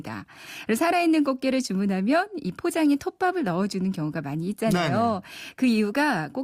살아있는 꽃게를 주문하면 이 포장에 톱밥을 넣어주는 경우가 많이 있잖아요. 네네. 그 이유가